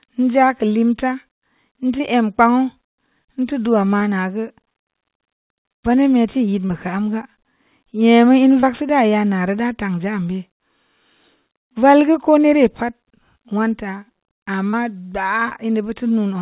nja nkam lemtə ənti mpa tu dua ma nə gə vani yiti yi nit kam gə nyem i ivaksi daya nə rə ta jam bii val gə koni rə pa'at wan ta ama bə'a hi butu-no